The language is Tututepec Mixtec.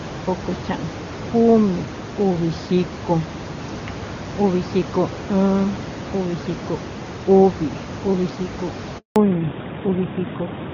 oko chaon komi, uvixhiko, uvixhiko oon, uvixhiko uvi, uvixhiko uñi, uvixhiko